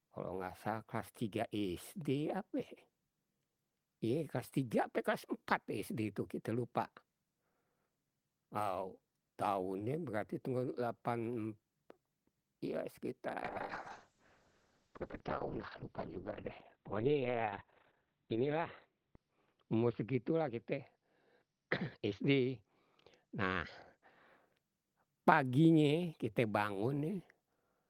Kalau nggak salah kelas tiga SD ape, iye kelas tiga ape kelas empat SD itu, kita lupa. Tau tahunnye berarti lapan, iya sekitar berape tahun lah lupa juga deh. Pokoknya iya, inilah umur segitulah kite sd. Nah, paginye kite bangun nih,